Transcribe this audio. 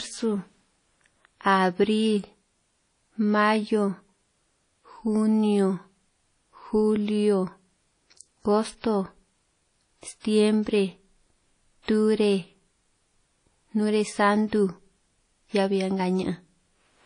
marsu, abri, mayo, junio, julio, hosto, stiembre, tubre, noresantu, heabi a'ngaj ña'anj.